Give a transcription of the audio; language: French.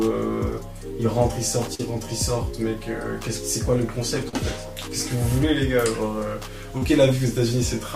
Euh, il rentre, il sort, il rentre, il sort, mec, euh, qu'est-ce c'est quoi le concept en fait Qu'est-ce que vous voulez les gars euh, Ok la vie aux États-Unis c'est trap